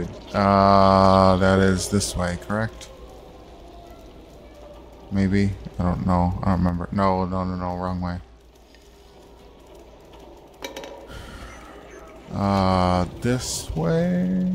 Uh, that is this way, correct? Maybe? I don't know. I don't remember. No, no, no, no, wrong way. Uh, this way?